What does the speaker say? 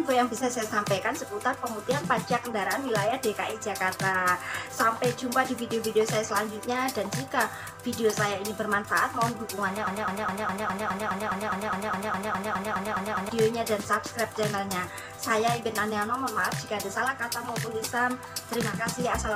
info yang bisa saya sampaikan seputar pemutihan pajak kendaraan wilayah DKI Jakarta. Sampai jumpa di video-video saya selanjutnya dan jika video saya ini bermanfaat, mohon dukungannya videonya dan subscribe channelnya. Saya Ibn Andiano, mohon maaf jika ada salah kata maupun tulisan. Terima kasih.